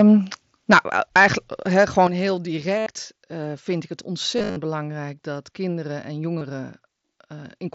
nou, eh, eigenlijk gewoon heel direct eh, vind ik het ontzettend belangrijk dat kinderen en jongeren eh, in